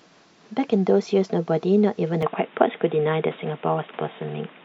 back in those years nobody not even the crackpots could deny that Singapore was blossoming